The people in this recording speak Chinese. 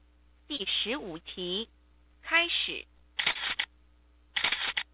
第十五题开始，